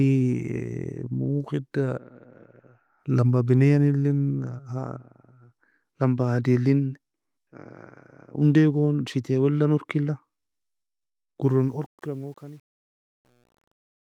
edan لمبة بنية elin لمبة عادي elin onday gon شتاء welen orkiy la gouren welen orkira engokani engir